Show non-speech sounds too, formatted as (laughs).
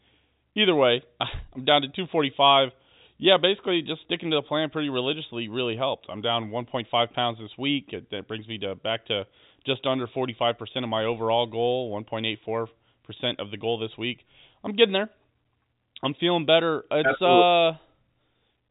either way, (laughs) I'm down to 245. Yeah, basically just sticking to the plan pretty religiously really helped. I'm down 1.5 pounds this week. It, that brings me to back to just under 45% of my overall goal, 1.84% of the goal this week. I'm getting there. I'm feeling better. It's uh